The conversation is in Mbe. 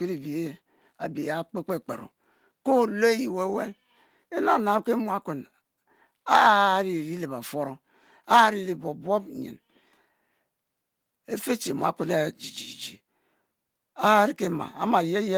ebiye abi ya kpekpe kpero ke olue ayi w'ell w'ell inabnab ki nwakuen ari lebe furong ari buob buob nyin ife che nwaken